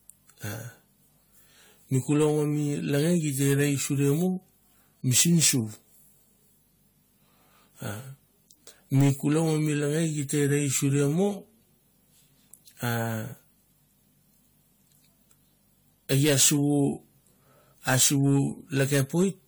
mi kulou ma mi lengei git te rei suria mo mi sinsu a mi kulou ma mi lengei git te rei suria mo a e i a suvu lekep oit